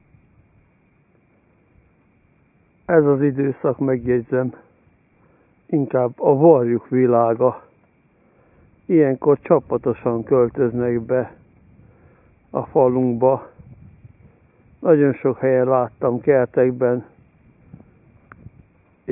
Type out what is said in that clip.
Ez az időszak, megjegyzem, inkább a varjuk világa. Ilyenkor csapatosan költöznek be a falunkba. Nagyon sok helyen láttam kertekben